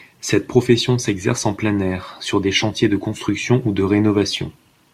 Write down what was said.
Cette profession s'exerce en plein air, sur des chantiers de construction ou de rénovation.